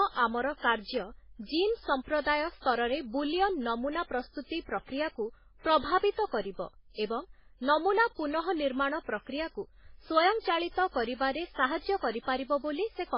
ଆମର କାର୍ଯ୍ୟ ଜିନ୍-ସମ୍ପ୍ରଦାୟ ସ୍ତରରେ ବୁଲିୟନ୍ ନମୁନା ପ୍ରସ୍ତୁତି ପ୍ରକ୍ରିୟାକୁ ପ୍ରଭାବିତ କରିବ ଏବଂ ନମୁନା ପୁନଃନିର୍ମାଣ ପ୍ରକ୍ରିୟାକୁ ସ୍ୱୟଂଚାଳିତ କରିବାରେ ସାହାଯ୍ୟ କରିପାରିବ ବୋଲି ସେ